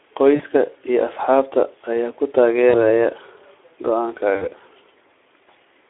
Qoyska iyo asxaabta ayaa ku taageeraya go'aankaaga.